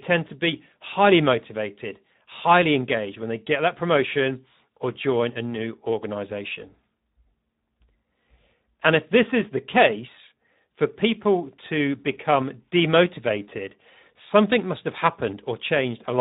tend to be highly motivated, highly engaged when they get that promotion or join a new organisation. And if this is the case, for people to become demotivated, something must have happened or changed along